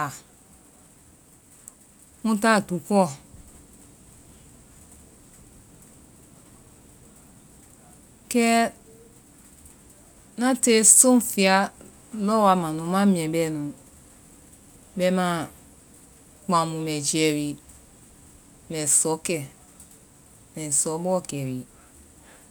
ŋ táa dukɔ, ŋ táa dukɔ, kɛ ŋna tée soŋfɛa lɔɔ wa ma nu, ma minyɛ bɛɛ nu. Bɛimaã kah̃ mu bɛ jɛɛ wi mbɛ sɔ kɛ. mbɛ sɔ bɔɔ kɛ,